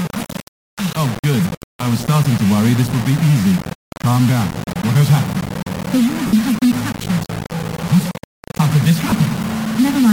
quickly. Oh, good. I was starting to worry this would be easy. Calm down. What has happened? The Warden has been captured. What? How could this happen? Never mind